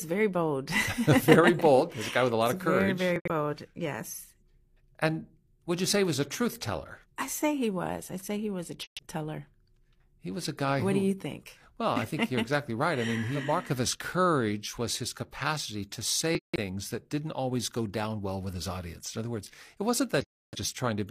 very bold. very bold. He's a guy with a lot of courage. Very, very bold. Yes. And would you say he was a truth teller? I say he was. I say he was a truth teller. He was a guy. What who, do you think? Well, I think you're exactly right. I mean, the mark of his courage was his capacity to say things that didn't always go down well with his audience. In other words, it wasn't that he was just trying to be